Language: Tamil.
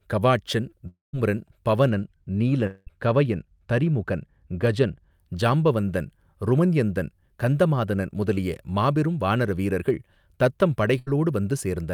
கவாட்சன் தூம்ரன் பவனன் நீலன் கவயன் தரிமுகன் கஜன் ஜாம்பவந்தன் ருமன்யந்தன் கந்தமாதனன் முதலிய மாபெரும் வானர வீரர்கள் தத்தம் படைகளோடு வந்து சேர்ந்தனர்.